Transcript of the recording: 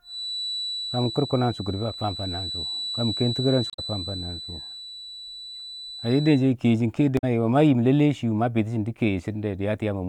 Ka mɪ kɪr kɔn na, ɪng shɔ kɪdɪ bɛ ba fafam naan shʊ wɔ, ka mɪ kɛ ɪng tɪkɪr a, ɪng shɔ fafam naan shʊ wɔ, a ɪng shɪ a kɛ yɪ shɪ, ma yɪm lɛlɛ yɛ shɪ wʊ ma bɪtɪshɪm dɪ kɛ yɪ shɪ dɔn da dɪ yatɔ yaam a